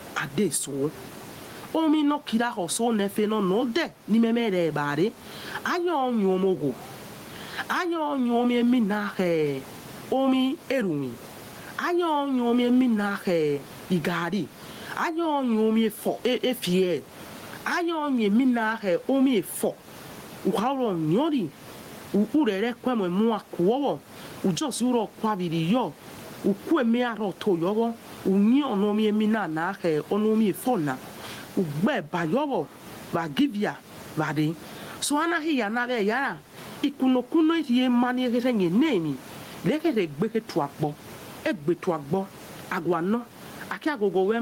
and otso omi nokira khotsone efenonode nimemeregbare ayoniomi ogho ayoniomo eminakhe omi erami ayoniomi eminakhe igarri ayo nlo omi efor efie ayonieminakhe omi efor ukhanru ron ori ureemoi mekha quowo ujusi ru ro quariyor uquemera nto yor uminomie forna ugbe eba yowo wagiria ware so aha kheyo naweyara ikunu kunu ema nekhere nionomi rekheregbe khe tuogbo egbe tuogbo awano akhigho gh